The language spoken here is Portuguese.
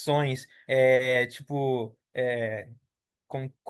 reações, é, tipo, é, como,